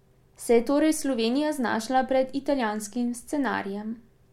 Se je torej Slovenija znašla pred italijanskim scenarijem?